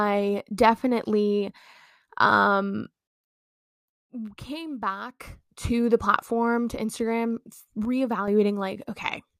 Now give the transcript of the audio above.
I definitely um, came back to the platform to Instagram, reevaluating like, okay,